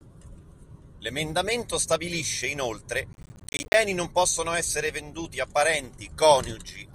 L’emendamento stabilisce inoltre che i beni non possono essere venduti a parenti, coniugi,